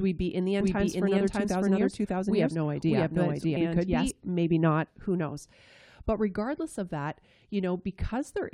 we be in the end times for another 2000 years? We have no idea. But we could be, maybe not, who knows. But regardless of that, you know, because there